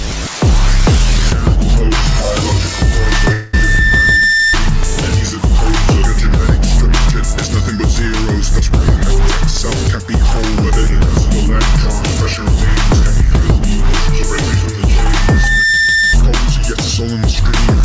soul in the screen